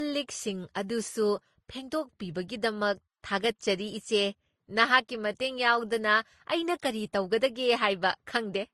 ꯂꯤꯛꯁꯤꯡ ꯑꯗꯨꯁꯨ ꯐꯦꯡꯗꯣꯛꯄꯤꯕꯒꯤꯗꯃꯛ ꯊꯥꯒꯠꯆꯔꯤ, ꯏꯆꯦ꯫ ꯅꯍꯥꯛꯀꯤ ꯃꯇꯦꯡ ꯌꯥꯎꯗꯅ ꯑꯩꯅ ꯀꯔꯤ ꯇꯧꯒꯗꯒꯦ ꯍꯥꯏꯕ ꯈꯪꯗꯦ꯫